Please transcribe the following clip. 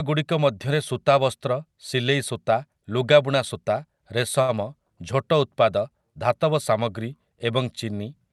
ମଧ୍ୟରେ ସୂତା ବସ୍ତ୍ର, ସିଲେଇ ସୂତା, ଲୁଗାବୁଣା ସୂତା, ରେଶମ, ଝୋଟ ଉତ୍ପାଦ, ଧାତବ ସାମଗ୍ରୀ ଏବଂ ଚିନି,